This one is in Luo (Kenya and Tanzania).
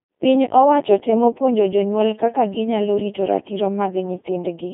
Piny owacho temo puonjo jonyuol kaka ginyalo rito ratiro mag nyithind gi.